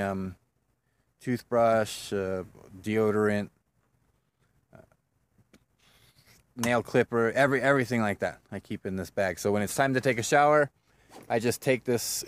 um, toothbrush, uh, deodorant, uh, nail clipper, every everything like that. I keep in this bag. So when it's time to take a shower I just take this